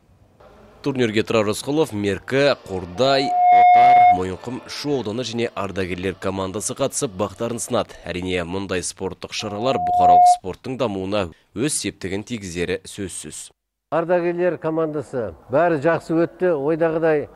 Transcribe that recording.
Турнирге Тұрар Рысқұлов, Меркі, Қордай, Отар, Мойынқұм, Шу ауданы және ардагерлер командасы қатысып бақтарын сынады. Әрине, мұндай спорттық шаралар бұқаралық спорттың дамуына өз септігін тигізері сөзсіз ардагерлер командасы бәрі жақсы өтті ойдағыдай